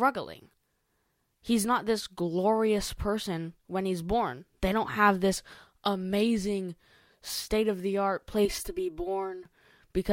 struggling. He's not this glorious person when he's born. They don't have this amazing state of the art place to be born because